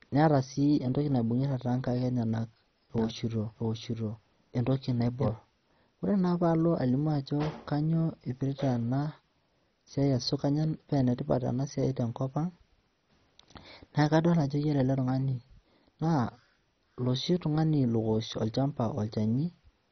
sii entoki naibungita tonkaik enyenak eoshito rnotki naibor ore palo ailimu ajo kanyio epirita esiai esukunya penetipat enasiai tenkop aang na kadol ajo ore ele tungani na oloshi ooshe olchani